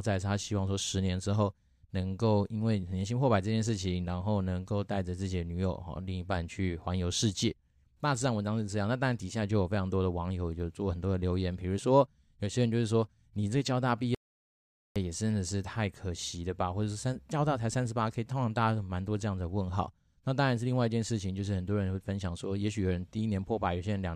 再是，他希望说十年之后。能够因为年薪破百这件事情，然后能够带着自己的女友和另一半去环游世界，那这上文章是这样。那当然底下就有非常多的网友就做很多的留言，比如说有些人就是说，你这交大毕业也真的是太可惜了吧？或者是三交大才三十八 k，通常大家蛮多这样的问号。那当然是另外一件事情，就是很多人会分享说，也许有人第一年破百，有些人两